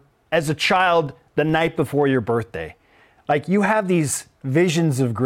as a child the night before your birthday. Like you have these visions of